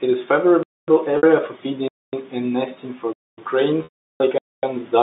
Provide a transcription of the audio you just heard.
It is favorable area for feeding and nesting for Cranes, Pelicans,